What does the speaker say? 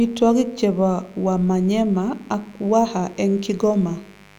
amitwagik chebo Wamanyema ak Waha en Kigoma